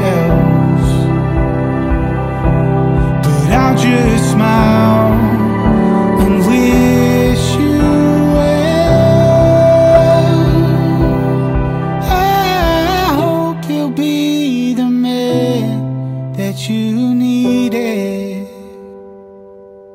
that you needed.